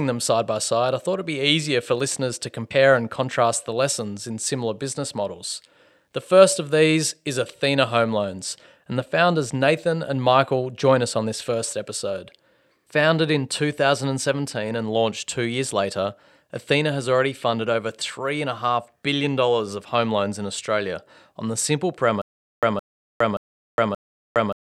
them side by side, I thought it'd be easier for listeners to compare and contrast the lessons in similar business models. The first of these is Athena Home Loans, and the founders Nathan and Michael join us on this first episode. Founded in 2017 and launched two years later, Athena has already funded over $3.5 billion of home loans in Australia, on the simple premise